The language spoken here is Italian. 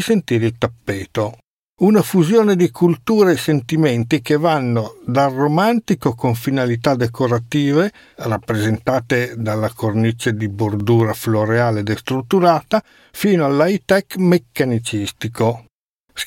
sentire il tappeto una fusione di culture e sentimenti che vanno dal romantico con finalità decorative, rappresentate dalla cornice di bordura floreale destrutturata, fino all'high-tech meccanicistico.